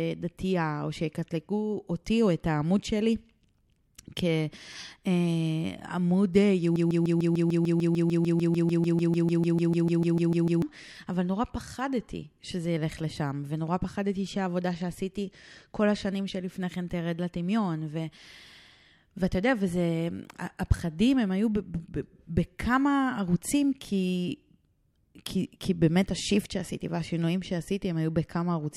כדתייה, או שיקטלגו אותי או את העמוד שלי. כעמוד אה, אה, יהודי אבל נורא פחדתי שזה ילך לשם, ונורא פחדתי שהעבודה שעשיתי כל השנים שלפני כן תרד לטמיון, ו... ואתה יודע, וזה, הפחדים הם היו בכמה ערוצים, כי, כי, כי באמת השיפט שעשיתי והשינויים שעשיתי הם היו בכמה ערוצים